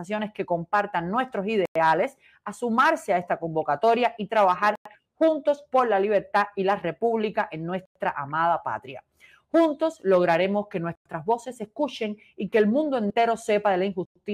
que compartan nuestros ideales a sumarse a esta convocatoria y trabajar Juntos por la libertad y la república en nuestra amada patria. Juntos lograremos que nuestras voces se escuchen y que el mundo entero sepa de la injusticia